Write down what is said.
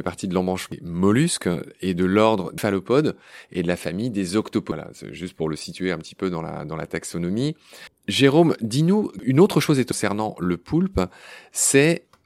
partie de l'embranchement mollusques et de l'ordre des céphalopodes et de la famille des octopodidés. Voilà, juste pour le situer un petit peu dans la taxonomie. Jérôme, dis-nous une autre chose étonnante concernant le poulpe, c'est